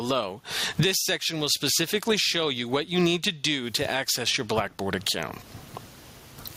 below. This section will specifically show you what you need to do to access your Blackboard account.